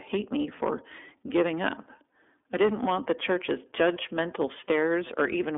hate me for giving up. I didn't want the church's judgmental stares, or even